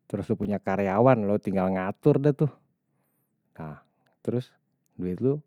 terus lo punya karyawan, lo tinggal ngatur deh tuh. Terus, duit lo